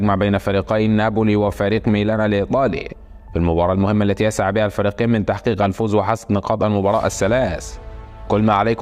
بين فريقين نابولي وفريق ميلان الإيطالي في المباراة المهمة التي يسعى بها الفريقين من تحقيق الفوز وحسب نقاط المباراة الثلاث كل ما عليكم